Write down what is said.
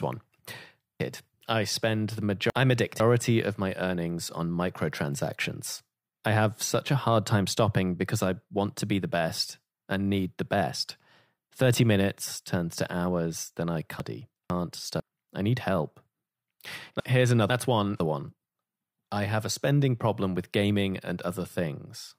one. I'm addicted. I spend the majority of my earnings on microtransactions. I have such a hard time stopping because I want to be the best and need the best. 30 minutes turns to hours, then I can't study. I need help. That's one. Here's another one. I have a spending problem with gaming and other things.